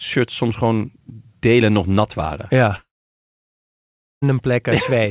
shirts soms gewoon delen nog nat waren. Ja, random plekken zweet.